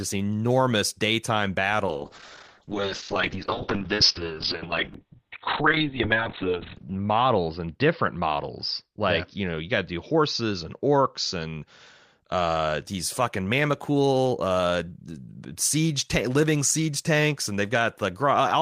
this enormous daytime battle with like these open vistas and like crazy amounts of models and different models. Like, yeah. you know, you got to do horses and orcs and uh, these fucking Mumakil uh, siege ta- living siege tanks, and they've got the gro- uh, all